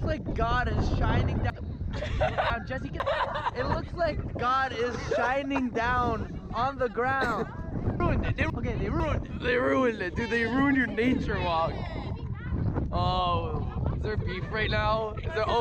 like God is shining down. Jesse, get the It looks like God is shining down on the ground. Okay, they ruined it. They ruined it. They ruined it, dude. They ruined your nature walk. Oh. Is there beef right now? Is there? Oh,